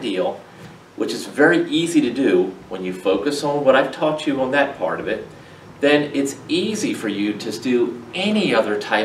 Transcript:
deal, which is very easy to do when you focus on what I've taught you on that part of it, then it's easy for you to do any other type